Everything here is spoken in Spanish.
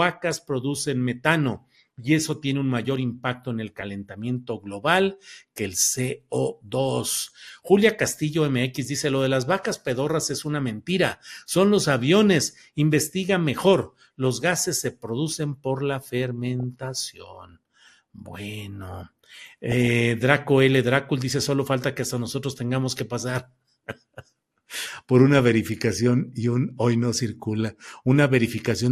vacas producen metano y eso tiene un mayor impacto en el calentamiento global que el CO2. Julia Castillo MX dice, lo de las vacas pedorras es una mentira, son los aviones, investiga mejor, los gases se producen por la fermentación. Bueno, eh, Draco L. Drácul dice, solo falta que hasta nosotros tengamos que pasar. por una verificación y un hoy no circula, una verificación